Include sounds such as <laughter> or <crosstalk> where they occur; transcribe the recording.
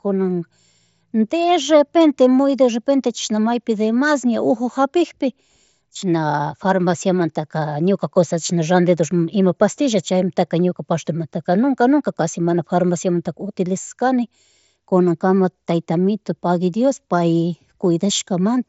kunan <noise> kunan <noise> derepente, muy derepente chishna maypi demas ña uju japikpi <noise> chashna <hesitation> farmacia mantaka ñuka kusha chishna randidur ima pastillas chaymantaka ñuka partimanteka nunca, nunca, casi mana farmanciamantaka utilizas kani <noise> kunankama tayta amito pagui Dios pay, kudayshkamanta,